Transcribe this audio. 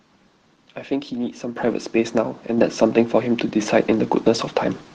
I think he needs some private space now and that's something for him to decide in the goodness of time